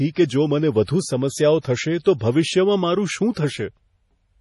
કે જો મને વધુ સમસ્યાઓ થશે તો ભવિષ્યમાં મારું શું થશે.